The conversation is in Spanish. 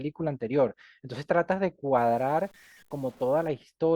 película anterior, entonces tratas de cuadrar como toda la historia,